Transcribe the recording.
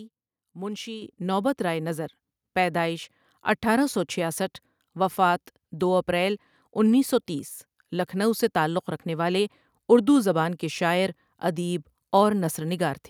منشی نوبت رائے نظرؔ پیدائش اٹھارہ سو چھیاسٹھ وفات دو اپریل انیس سو تیس لکھنؤ سے تعلق رکھنے والے اردو زبان کے شاعر، ادیب اور نثرنگار